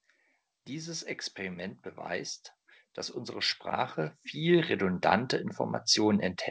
Dieses Experiment beweist, dass unsere Sprache viel redundante Information